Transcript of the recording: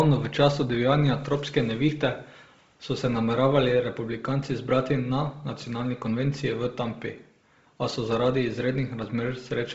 Ravno v času divjanja tropske nevihte so se nameravali republikanci zbrati na nacionalni konvenciji v Tampi, a so zaradi izrednih razmer srečanje